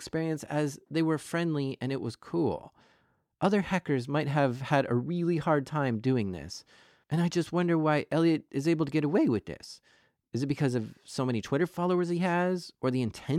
experience as they were friendly and it was cool. Other hackers might have had a really hard time doing this, and I just wonder why Elliot is able to get away with this. Is it because of so many Twitter followers he has or the intent